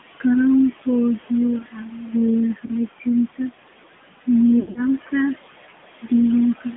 Kalluunku wuxuu caawiyaa xoojinta nidaamka deegaanka.